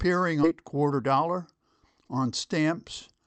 appearing state quarter dollar, on stamps,